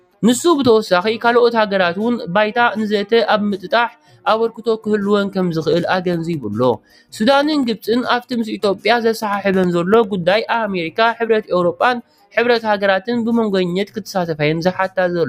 نسو بتوساخي كالوت هاجراتون بايتا نزيته اب متطاح ابركتو كهلون كم زخيل اغنزيبلو سودانن ግብፅን ኣብቲ ምስ ኢትዮጵያ ዘሰሓሕበን ዘሎ ጉዳይ ኣሜሪካ ሕብረት ኤውሮጳን ሕብረት ሃገራትን ብመንጎኝነት ክትሳተፈየን ዝሓታ